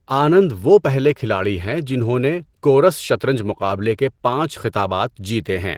آنند وہ پہلے کھلاڑی ہیں جنہوں نے کورَس شطرنج مقابلے کے پانچ خطابات جیتے ہیں۔